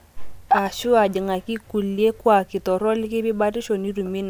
aashu aajingaki irkulie kuuaki torok lekipik batisho nitumie ina